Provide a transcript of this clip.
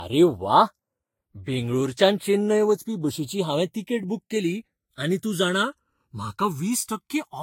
आरे व्वा! बेंगळुरच्यान चेन्नय वचपी बशीची हांवें तिकेट बूक केली, आनी तूं जाणा, म्हाका वीस टक्के